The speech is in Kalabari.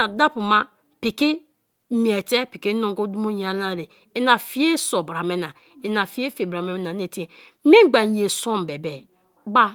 dapu ma piki mie te piki nongo dumo nyana-afe; ina fie sor bra nae na ina fie fi bra me na ani tie memgba iye som be be ba.